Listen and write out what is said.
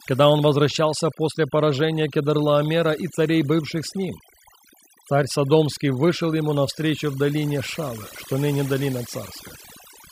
Когда он возвращался после поражения Кедрлаомера и царей, бывших с ним – Царь Содомский вышел ему навстречу в долине Шавы, что ныне долина царская.